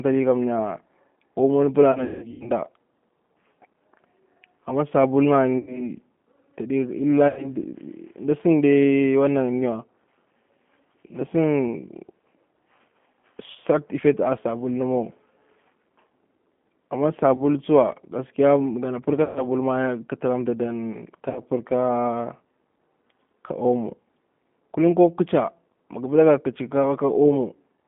gaskiya, kam yar omo tana digi nda amma sabulu illani ya sidi wanna niwa, na sin side effect ar sabuluwa, amma sabulu tsuwa gaskiya ma gana par ka sabulu ma ƙa taramta nda paktini ka ka omo, kulin ko ga ƙacha